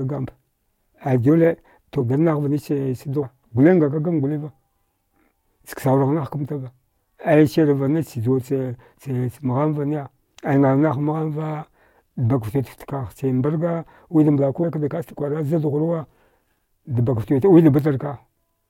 gamba ai dole danaghva niche dughwa gole ngaka gam goliva chak sauragh nahkamtava aya sirvanne chajuwach mgham vanne ai ngannah mgamva bagachkaghch mbarga wida mblakuwa kada kwarsta kwara zadughruwa da bakaftawita wida batarka